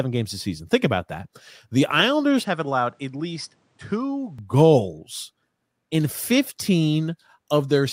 games this season. Think about that. The Islanders have allowed at least two goals in 15 of their